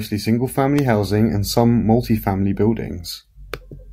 mostly single-family housing and some multifamily buildings.